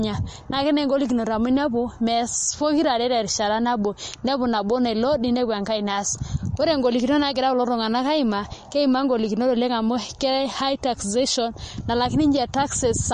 Ketii naai ngolikinot amu inepu mees pokirare terishata nabo inepu nabo naiload ninepu enkai naany eeas, ore ngolikinot naagira kulo tung'anak aimaa, keimaa ngolikinot oleng' amu ke high taxation nalak ninje taxes